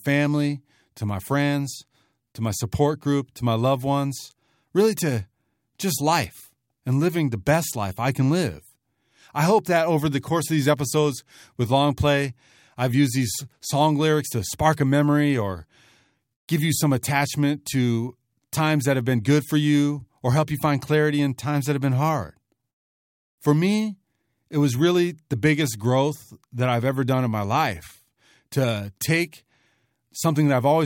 family, to my friends, to my support group, to my loved ones, really to just life and living the best life I can live. I hope that over the course of these episodes with Long Play, I've used these song lyrics to spark a memory or give you some attachment to times that have been good for you or help you find clarity in times that have been hard. For me, it was really the biggest growth that I've ever done in my life to take something that I've always